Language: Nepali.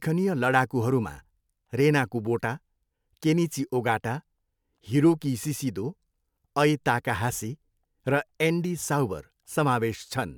उल्लेखनीय लडाकुहरूमा Rena Kubota, Kenichi Ogata, Hiroki Shishido, Ai Takahashi र एन्डी साउवर समावेश छन्।